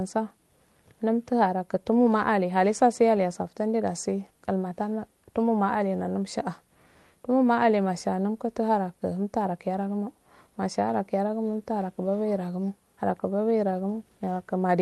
donmasse dumkuoni imtwlddal yamkul ngumi ale alhassan ale yesafttun eeh dasi aulmatama duluu ma alleh yanshaow dulama alleh masha imtuyarak agumo masha araku yagwi araku weragu